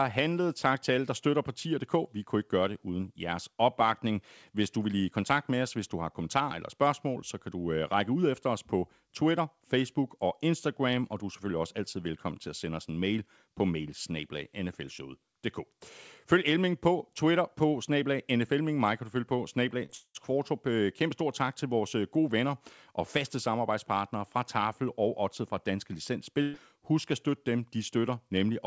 handlet. Tak til alle, der støtter på tier.dk. Vi kunne ikke gøre det uden jeres opbakning. Hvis du vil i kontakt med os, hvis du har kommentarer eller spørgsmål, så kan du øh, række ud efter os på Twitter, Facebook og Instagram, og du er selvfølgelig også altid velkommen til at sende os en mail på mail dk. Følg Elming på Twitter på snablag NFLming. Mig kan du følge på snablag Kvartrup. Øh, kæmpe stor tak til vores øh, gode venner og faste samarbejdspartnere fra Tafel og Otset fra Danske Licensspil. Husk at støtte dem, de støtter nemlig